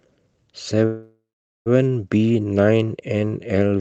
seven B nine N L